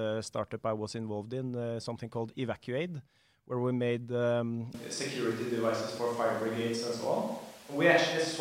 uh, startup I was involved in, uh, something called Evacuate, where we made um, security devices for fire brigades and so on. And we actually